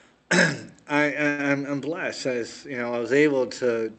I, am blessed as, you know, I was able to,